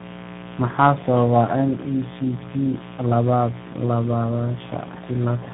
Maxaa sababa MECP labaad laablaabashada cillada?